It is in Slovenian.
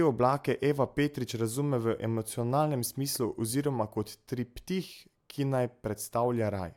oblake Eva Petrič razume v emocionalnem smislu oziroma kot triptih, ki naj predstavlja raj.